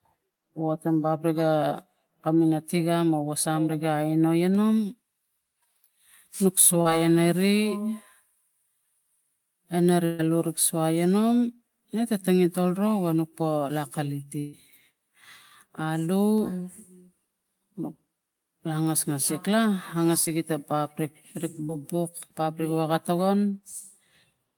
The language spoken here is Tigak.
watang bap riga natigun o wosap tigun eno inu nuk suai a neri a neri alu nuk suai anu na ta tangintol alu la angasgas sikla sigita bapri o bok pa pap rik aka tokan